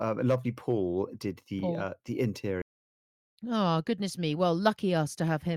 uh, lovely Paul did the Paul. Uh, the interior. Oh goodness me! Well, lucky us to have him